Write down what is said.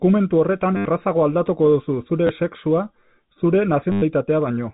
Dokumentu horretan errazago aldatuko duzu zure sexua zure nazionalitatea baino.